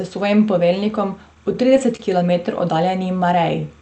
svojim poveljnikom v trideset kilometrov oddaljeni Marei.